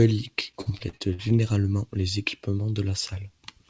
Güllich complètent généralement les équipements de la salle.